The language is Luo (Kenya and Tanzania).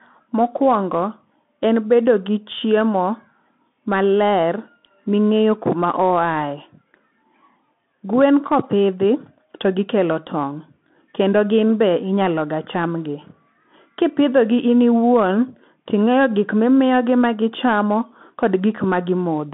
Mokuongo en bedo gi chiemo ma ler mi ing'eyo ku ma oae. wen ka opidhi to gi kelo tong' kendo gin be inyalo ga chamgi. Ki ipidho gi in iwuon ti ing'eyo gik mi imiyo gi ma gi chamo kod gik ma gi modho